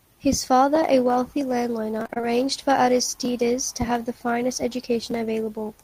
His father, a wealthy landowner, arranged for Aristides to have the finest education available.